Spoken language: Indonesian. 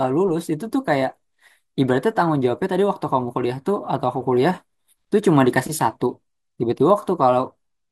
lulus itu tuh kayak ibaratnya tanggung jawabnya tadi waktu kamu kuliah tuh atau aku kuliah tuh cuma dikasih satu. Tiba-tiba waktu kalau